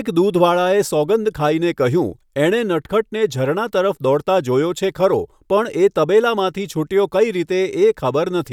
એક દૂધવાળાએ સોગંદ ખાઈને કહ્યું, એણે નટખટને ઝરણા તરફ દોડતા જોયો છે ખરો પણ એ તબેલામાંથી છૂટ્યો કઈ રીતે એ ખબર નથી.